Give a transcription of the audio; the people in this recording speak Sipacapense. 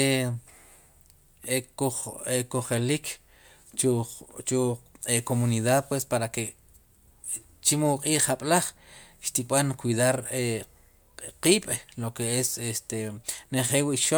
e kuj kujjelik chu, chu wuq komunidad pues para ke chemo wu q'iij jab'laj xtib'an kwidar e qiib'lo ke es este njel wu ixoq